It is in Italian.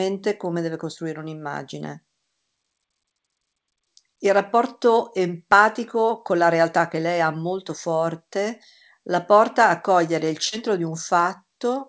come deve costruire un'immagine il rapporto empatico con la realtà che lei ha molto forte la porta a cogliere il centro di un fatto